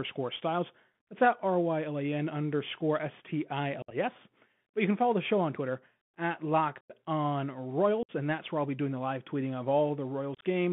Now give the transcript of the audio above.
underscore Stiles. That's at R Y L A N underscore S T I L A S. But you can follow the show on Twitter at Locked On Royals, and that's where I'll be doing the live tweeting of all the Royals games